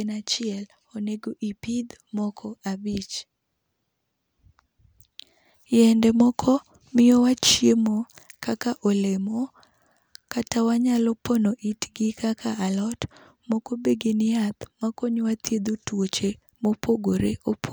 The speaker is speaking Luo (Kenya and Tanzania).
yien achiel onego ipidh moko abich .Yiende moko miyowa chiemo kaka olemo kata wanyalo pono it gi kaka alot moko be gin yath ma konyowa thiedho tuoche ma opogore